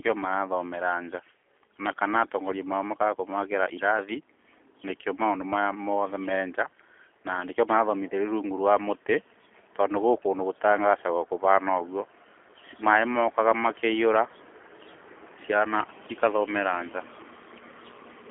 nĩkĩo marathomera nja. Kana atongoria mao makaga kũmakĩra irathi nĩkĩo maũndũ maya mothe me nja, na nĩkĩo marathomithĩrio rungu rwa mũtĩ, tondũ gwĩ kũndũ gũtangacagwo kũvana ũguo, maaĩ mokaga makaihũra ciana igathomera nja.